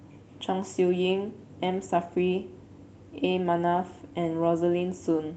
Chong Siew Ying M Saffri A Manaf and Rosaline Soon